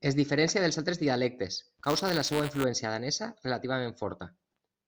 Es diferencia dels altres dialectes, causa de la seva influència danesa relativament forta.